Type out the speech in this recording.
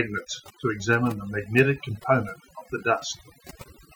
magnets to examine the magnetic component of the dust.